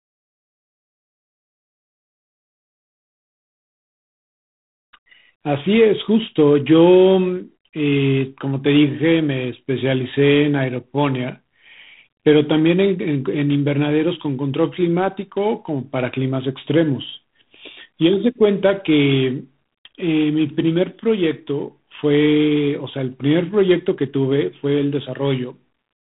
Así es, justo. Yo, eh, como te dije, me especialicé en aeroponía, pero también en, en- en invernaderos con control climático como para climas extremos. Y él se cuenta que eh, mi primer proyecto fue, o sea, el primer proyecto que tuve fue el desarrollo